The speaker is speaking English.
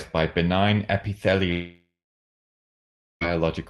by benign epithelial biological